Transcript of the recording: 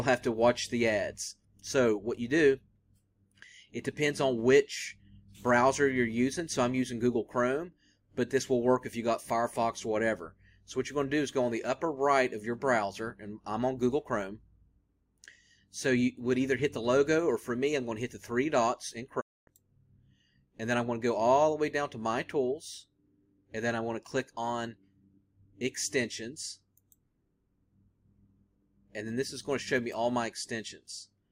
have to watch the ads. So what you do, it depends on which browser you're using. So I'm using Google Chrome, but this will work if you got Firefox or whatever. So what you're going to do is go on the upper right of your browser, and I'm on Google Chrome, so you would either hit the logo, or for me, I'm going to hit the three dots in Chrome. And then I'm going to go all the way down to My Tools. And then I want to click on Extensions. And then this is going to show me all my extensions.